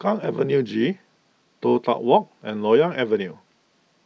Avenue G Toh Tuck Walk and Loyang Avenue